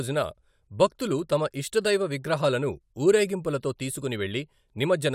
రోజున భక్తులు తమ ఇష్టదైవ విగ్రహాలను ఊరేగింపులతో తీసుకుని వెళ్లి నిమజ్జనం